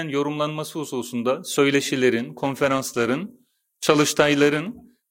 yorumlanması hususunda söyleşilerin, konferansların, çalıştayların